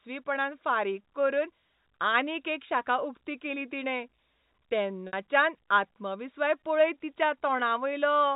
येसस्वीपणान फारीक करून आनीक एक शाखा उक्ती केली तिणे. तेन्नाच्यान आत्मविस्वास पळय तिच्या तोंडावेलो.